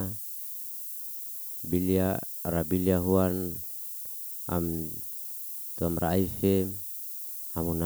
bilya rabilya huan am tu amra ife am huna